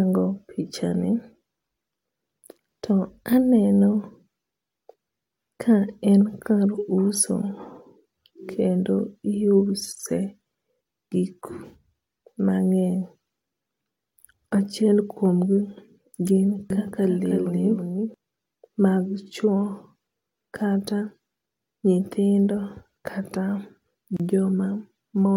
arango pichani to aneno ka en kar uso kendo iuse gik mang'eny. Achiel kuom gi gin kaka lewni mag chuo kata nyithindo kata joma mon